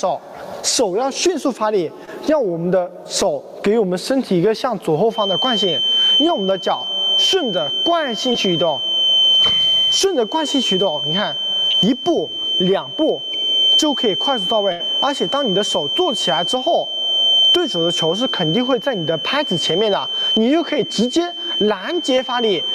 时候，手要迅速发力，让我们的手给我们身体一个向左后方的惯性，让我们的脚顺着惯性去移动，顺着惯性移动。你看，一步，两步。就可以快速到位，而且当你的手做起来之后，对手的球是肯定会在你的拍子前面的，你就可以直接拦截发力，在